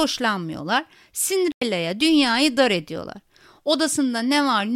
hoşlanmıyorlar. Cinderella'ya dünyayı dar ediyorlar. Odasında ne var